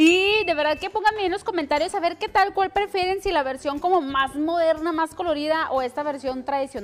Y de verdad que pónganme en los comentarios a ver qué tal, cuál prefieren. Si la versión como más moderna, más colorida o esta versión tradicional.